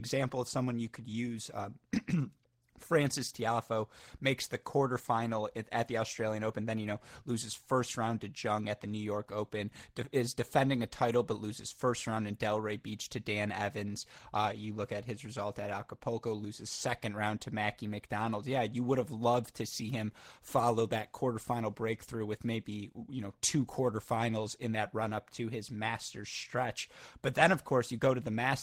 example of someone you could use. Uh, Frances Tiafoe makes the quarterfinal at the Australian Open, then, you know, loses first round to Jung at the New York Open, De- is defending a title but loses first round in Delray Beach to Dan Evans. Uh, you look at his result at Acapulco, loses second round to Mackie McDonald. Yeah, you would have loved to see him follow that quarterfinal breakthrough with maybe, you know, two quarterfinals in that run up to his Masters stretch. But then, of course, you go to the Masters